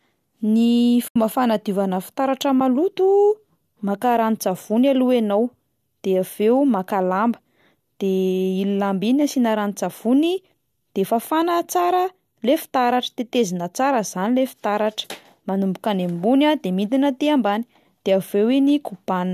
Ny fomba fanadiovana fitaratra maloto: maka ranon-tsavony aloha ianao de avy eo maka lamba, de iny lamba iny asiana ranon-tsavony, de fafana tsara le fitaratra, tetezina tsara zany le fitaratra, manomboka any ambony a de midina aty ambany, de avy eo iny kobanina